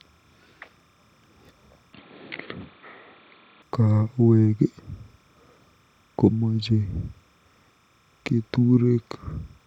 Kahawek komache keturek